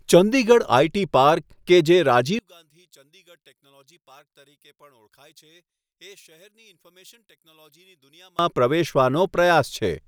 Chandigarh IT park, કે જે Rajiv Gandhi Chandigarh technology park તરીકે પણ ઓળખાય છે, એ શહેરની ઇન્ફોર્મેશન ટેકનોલોજીની દુનિયામાં પ્રવેશવાનો પ્રયાસ છે.